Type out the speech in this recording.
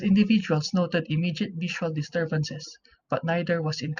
individuals noted immediate visual disturbances, but neither was